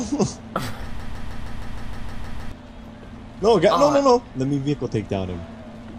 know. no, got, oh. no, no, ah. no. Let me vehicle take down him.